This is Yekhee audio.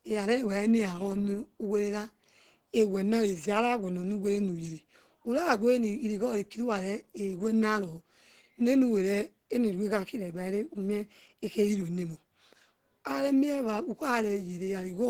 exhamestere nens vornuwerers eweneri ezars wenonuvere mugene roweniregereking urare ewena nor nenukhere enirigho ekhake regbane umie ekheriruenémore he remie whokhareyepe avigher